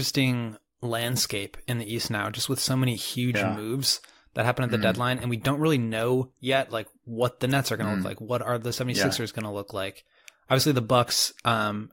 interesting landscape in the East now, just with so many huge yeah. moves that happen at the mm. deadline, and we don't really know yet like what the Nets are going to mm. look like, what are the 76ers yeah. going to look like. Obviously, the Bucks um,